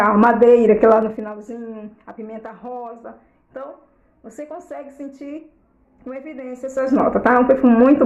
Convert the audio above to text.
a madeira, que é lá no finalzinho, a pimenta rosa. Então, você consegue sentir com evidência essas notas, tá? É um perfume muito